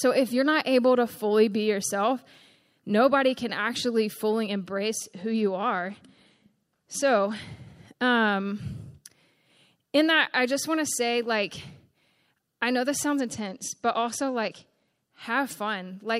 so if you're not able to fully be yourself, nobody can actually fully embrace who you are. So, um, in that, I just want to say, like, I know this sounds intense, but also, like, have fun. Like,